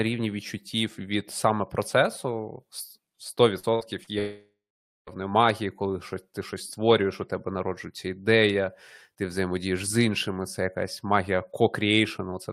рівні відчуттів від саме процесу 100% є певної магії, коли щось, ти щось створюєш, у тебе народжується ідея, ти взаємодієш з іншими, це якась магія co-creation, це